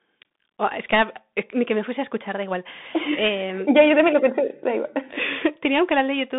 Oh, es que ahora, eh, que me fuese a escuchar, da igual. Em, ya yo, también lo pensé, da igual. Tenía un canal de YouTube